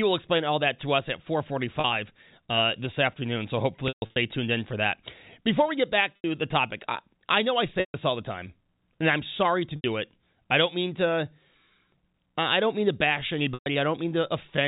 will explain all that to us at 4:45 uh, this afternoon. So hopefully you'll stay tuned in for that. Before we get back to the topic, I, I know I say this all the time, and I'm sorry to do it. I don't mean to. I don't mean to bash anybody. I don't mean to offend